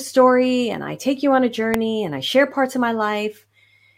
story and I take you on a journey and I share parts of my life.